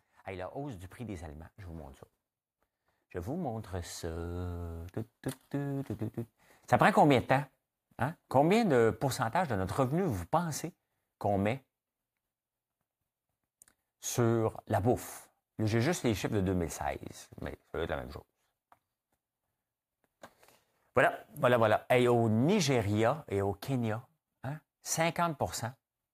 Allez, hein? la hausse du prix des aliments, je vous montre ça. Je vous montre ça. Ça prend combien de temps? Hein? Combien de pourcentage de notre revenu vous pensez qu'on met sur la bouffe? J'ai juste les chiffres de 2016, mais c'est la même jour. Voilà, voilà, voilà. Et au Nigeria et au Kenya, hein, 50